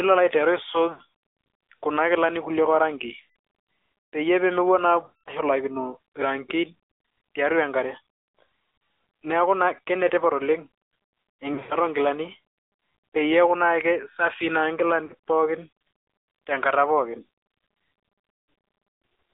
nilo naa aiteru aisuj kuna kilanik kulie oranki, peyie mepuo naa ashulakino rankin tiatua enkare. Neeku naa kenetipat oleng' egelata oonkilanik ,peyie eeku naake safi inkalanik pookin tenkata pookin.